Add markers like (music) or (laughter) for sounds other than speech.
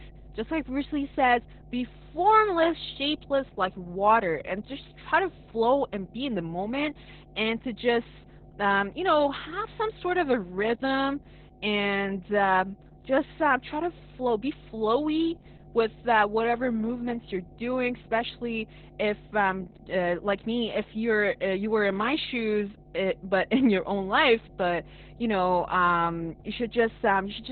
just like Bruce Lee says, be formless, shapeless like water, and just try to flow and be in the moment and to just, um, you know, have some sort of a rhythm and um, just uh, try to flow, be flowy with uh, whatever movements you're doing, especially if, um, uh, like me, if you're uh, you were in my shoes, uh, but (laughs) in your own life. But you know, um, you should just um, you should